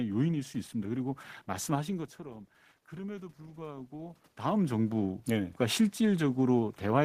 요인일 수 있습니다. 그리고 말씀하신 것처럼 그럼에도 불구하고 다음 정부가 네. 실질적으로 대화의